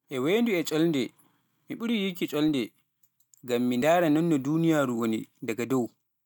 E weendu e ƴolde mi ɓurii yikki ƴolde, ngam mi ndaara non no duuniyraaru woni daga dow